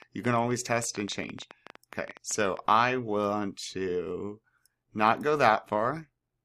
You can always test and change. Okay, so I want to not go that far.